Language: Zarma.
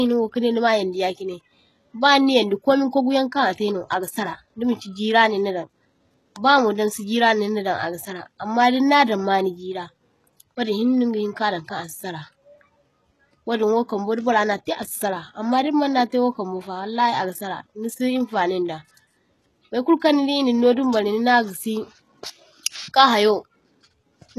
hinawo kanai nima yaŋdi ya chine ba nina yaŋdi komin kwaguyan kaŋ ataino aga sara, dimanchi ji’rano nina dan ba’mo damsi’jirano nina dan aga sara, amma diŋna daŋ mani ji’ra wadiŋ hinnano ni gahin ka dan kan a si’sara wadin wokan di burra natai a si’sara amma diŋ manatai wokam mofa wallahi aga sa’ra ni’si in fanin da, baykulukan ni’di e nin no dumbari nina gi’si ka ha’yo